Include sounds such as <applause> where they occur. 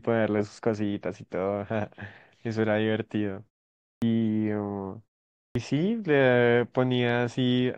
ponerle sus cositas y todo. <laughs> Eso era divertido. Y, uh, y sí, le ponía así,